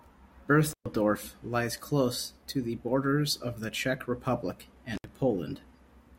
Berthelsdorf lies close to the borders of the Czech Republic and Poland.